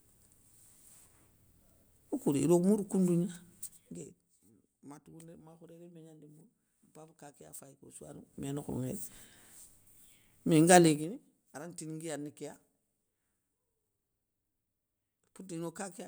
Okou dé ido mourou koundou gna matougouné, ma khoré rémé gnandi mourou, mpaba ka kéya fayi ké ossouane ménokhonŋa yéré. Mé nga léguini, arante tini nguiya ne kéya, pourti no ka kéya,